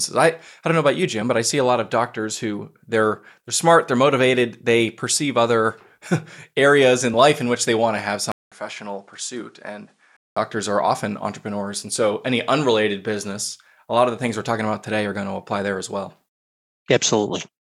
I, I don't know about you, Jim, but I see a lot of doctors who they're they're smart, they're motivated, they perceive other areas in life in which they want to have some professional pursuit. And doctors are often entrepreneurs. And so any unrelated business, a lot of the things we're talking about today are going to apply there as well. Absolutely.